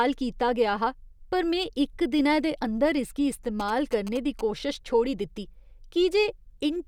कीता गेआ हा पर में इक दिनै दे अंदर इसगी इस्तेमाल करने दी कोशश छोड़ी दित्ती की जे